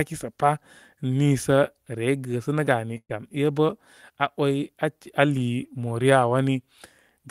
sə pa miisə rey gəsənəgə ami. Gam e bə aa way aa lii moriya wani.